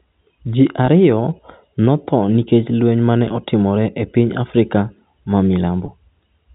Ji ariyo notho nikech lweny ma ne otimore e piny Afrika ma milambo